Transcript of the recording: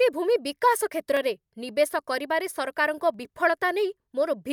ଭିତ୍ତିଭୂମି ବିକାଶ କ୍ଷେତ୍ରରେ ନିବେଶ କରିବାରେ ସରକାରଙ୍କ ବିଫଳତା ନେଇ ମୋର